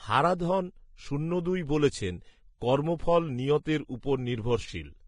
হারাধণ শূন্য দুই বলেছেন, কর্মফল নিয়তের উপর নির্ভরশীল